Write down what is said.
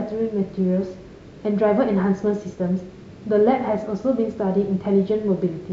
battery materials and driver enhancement systems the lab has also been studying intelligent mobility